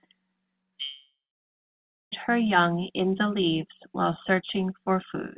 She her young in the leaves while searching for food.